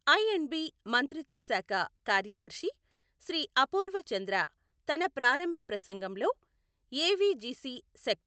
I and B మంత్రిత్వ శాఖ కార్యదర్శి శ్రీ అపూర్వ చంద్ర తన ప్రారంభ ప్రసంగంలో ఏవిజిసి